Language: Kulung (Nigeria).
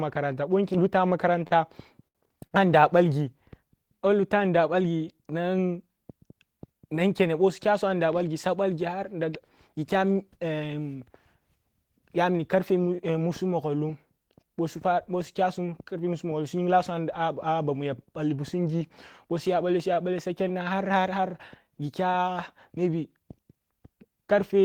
makaranta ъo nlutam a makaranta a nda ъal gi ъo nlutam a nda balgi nan nan kene suya balgi har daga gi kya yamini karfe lu musumogwo-lum ъosu pa ъosu kye sum karfe musu-mwogwo-lum su nying lasum a bamu ya balli gi bosuya bale suya bale suya kenanna har karfe